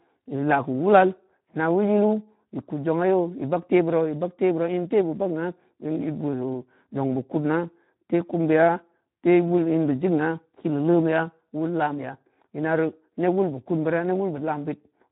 i la’h keu wulal ina wul yilu i kud jong’a yo ibag the burau-i bag the burau in the be zong be kudna the kumbeya the wul in be jing’a kili leen beya wul lanbeya inaru neb wulbe kumbeura neb wul be lanbeud